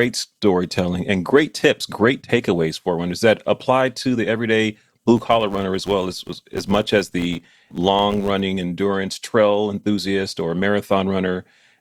storytelling, and great tips, great takeaways for runners that apply to the everyday blue collar runner as well as, as much as the long running endurance trail enthusiast or marathon runner.